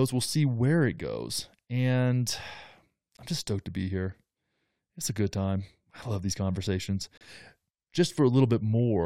We'll see where it goes. And I'm just stoked to be here. It's a good time. I love these conversations just for a little bit more